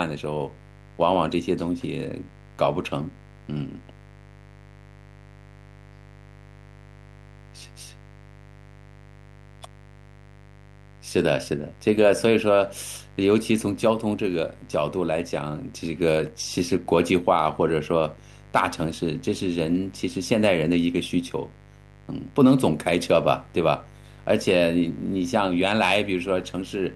的时候，往往这些东西搞不成。嗯。是的，是的，这个所以说，尤其从交通这个角度来讲，这个其实国际化或者说大城市，这是人其实现代人的一个需求，嗯，不能总开车吧，对吧？而且你你像原来比如说城市